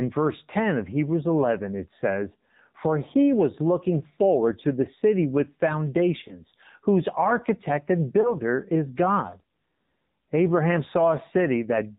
In verse 10 of Hebrews 11 it says, for he was looking forward to the city with foundations, whose architect and builder is God. Abraham saw a city that